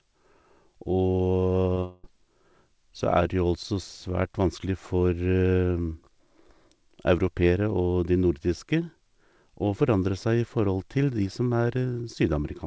Og så er det jo altså svært vanskelig for europeere og de nordiske å forandre seg i forhold til de som er sydamerikanske.